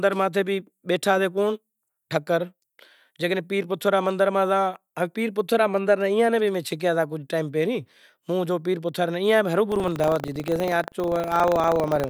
جیکو بھی سئے کو ٹرافیوں وگیرا سے کوئی ای چیزوں کوئی ورلڈ کپ سے کوئی کرشنا ری مورتی سے ای وگیرا امیں انام میں آلا سیئاں ایوا نمونے تے بھیٹا زیکو بھی سے کریو زائسے پسے جیوو حال سے سیوا سیکری کری پسے ایئاں ناں پسے کرکیٹ بیگاں میں امیں شامل تھایاسیئاں ان کرکیٹ میں ای سے کہ امارے تقریبن ہزاریں مائنڑاں وڈیارا آوی سیں جیکو بھی امارو جیکو بھی سئے خرچ پانڑ ملی کراں سیئاں، چمکہ کرکیٹ ہیک شونق سئے شونق ای سے کہ ہر مانڑیں ای چائی سے کہ ام کرکیٹ رو شونق کراں، کرکیٹ مین رانت سئے ہر ملک میں مین رانت سے کرکیٹ زنڑے زنڑے